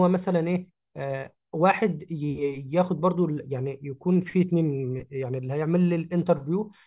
هو مثلا ايه آه، واحد ي- ياخد برضو ال- يعني يكون في اتنين يعني اللي هيعمل لي الانترفيو